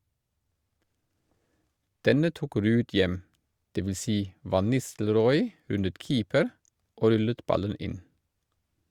Denne tok Ruud hjem, dvs. van Nistelrooy rundet keeper og rullet ballen inn.